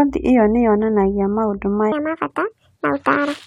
ĩyo nĩ yonanagia maũndũ maya ma bata na ũtaaro: